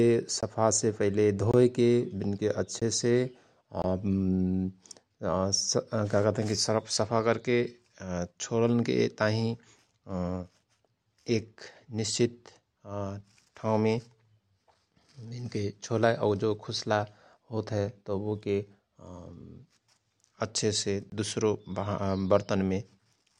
सफासे पहिले धोएके विनके अच्छेसे उम कहतहयँकि सरफ सफा करके छोलनके ताहिँ एक निस्चित ठाउँमे विनके छोलय औ जो खुसला होत हय तओ बोके अच्छेसे दुसरो बर्तनमे